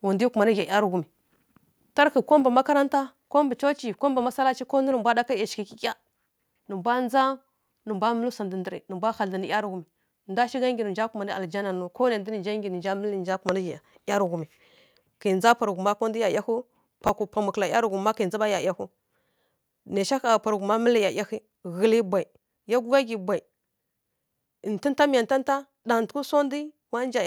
Wa ndǝ kuma nǝ ghyi ˈyaraghum taraghǝ ko mɓǝ makarata ko mɓǝ church ko mɓǝ masalachka nuyǝ nǝ mbwa ɗa ka yausghǝ kikya nǝ mbwa nja nǝ mbwa mǝl swa ndǝndǝr nǝ mbwa hadlǝn nǝ ˈyaraghum nda shǝgha gyi nǝ nja kuma nǝ alajinu ko wa nǝ nda nǝ nja mǝl nǝ nja kuma nǝ ghyi ˈyaraghum kǝ nja pa rǝ ghum nda ˈyayaghu nǝ swa gha wa pa ri ghum mǝl ˈyayghǝ ghǝlǝ bwǝ ˈyagughyi bwǝ tǝta miya tǝta wa nja